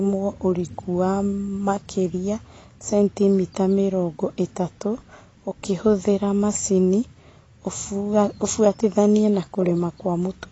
ũriku wa maĩria macentimita mĩrongo ĩtatũ ũkĩhũthĩra macini ufuatithanie na kũrĩma kwa mũtugo.